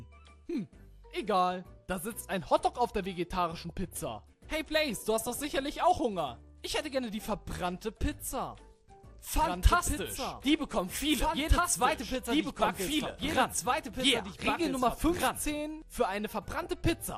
Hm, Egal, da sitzt ein Hotdog auf der vegetarischen Pizza. Hey Blaze, du hast doch sicherlich auch Hunger. Ich hätte gerne die verbrannte Pizza. Fantastisch! Die bekommen viele. Jede zweite Pizza, die ich backe, ist verbrannt. Yeah! Regel Nummer 15 für eine verbrannte Pizza.